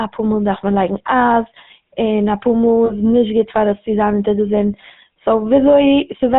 פאר מאל דארף מען לייגן אייז און א פאר מאל איז נישט גוט פאר עס צו זיין אונטער די זון, סו, וויאזוי ס'ווענדט